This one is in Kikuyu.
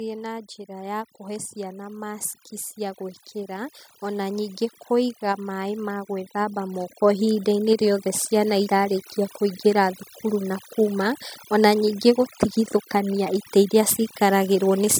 na njĩra ya kũhe ciana maciki cia gũĩkĩra ona nyingĩ kũiga maĩ ma gwĩthamba moko ihinda-inĩ rĩothe ciana irarĩkia kũingĩra thukuru na kuma, ona ningĩ gũtigithũkania itĩ ir hakikisha a cikaragĩrwo nĩ